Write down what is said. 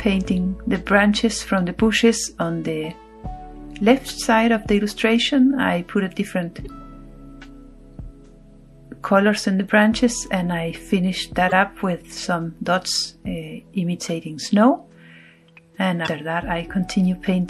painting the branches from the bushes on the left side of the illustration I put a different colors in the branches and I finished that up with some dots uh, imitating snow and after that I continue painting